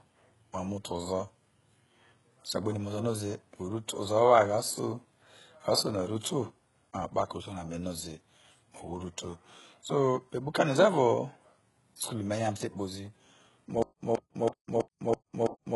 me o moto ozo osegbonime ozo a roze ututo ozoro agina isoi ono are sene uruto ozoro agha isoi ono are seno uruto oye ho oro okpako nome noze no zeimeyo ohwo uruto some ukpoho ukane devo ho isukulu mr nya mete kpozi ume je